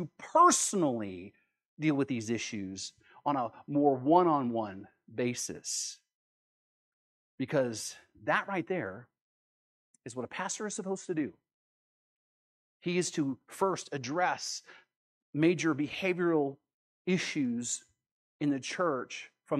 personally deal with these issues on a more one on one basis. Because that right there is what a pastor is supposed to do. He is to first address major behavioral issues in the church from